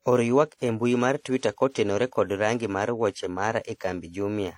or ywak e mbui mar twita kotenore kod rangi mar wuoche mara e kambi jumia